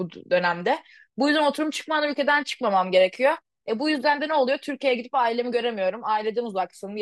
bu d- dönemde. Bu yüzden oturum çıkmadan ülkeden çıkmamam gerekiyor. E bu yüzden de ne oluyor? Türkiye'ye gidip ailemi göremiyorum. Aileden uzaksın.